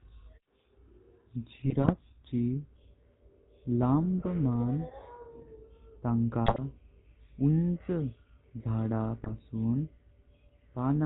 giraffe ची लांब माण तंका उंच झाडा पासून पाना